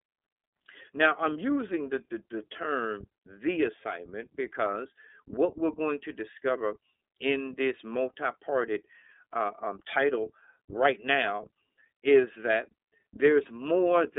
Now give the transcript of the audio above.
Now, I'm using the, the, the term the assignment because what we're going to discover in this multi parted uh, um, title right now is that there's more